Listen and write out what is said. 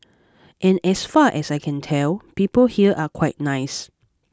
and as far as I can tell people here are quite nice